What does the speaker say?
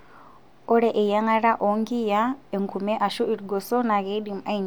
Ore eyiang'ata oonkiyiaa, enkume aashu ilgoso naa keidim